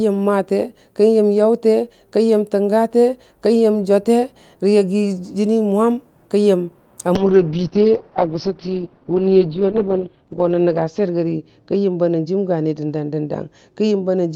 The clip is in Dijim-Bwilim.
yəm mate kən yəm yarte kən yəm tənyate kən yəm jwate rə ynyi jəni mwam kən yəm a mura bitə a gʊsʊt wʊ niyajiyʊ a nəbən go nən nənga swer gəri kən yəm banən jəm gani dəndan dəndang kən yəm bənənn